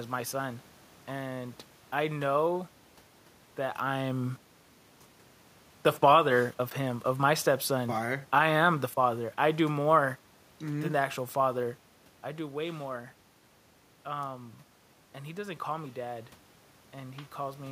as my son, and I know that I'm the father of him, of my stepson. Fire. I am the father. I do more mm-hmm. than the actual father. I do way more. Um, and he doesn't call me dad and he calls me